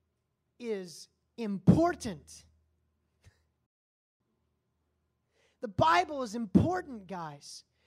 is important. The Bible is important, guys.